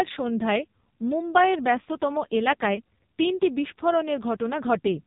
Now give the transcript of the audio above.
সন্ধ্যায় মুম্বাইয়ের ব্যস্ততম এলাকায় তিনটি বিস্ফোরণের ঘটনা ঘটে।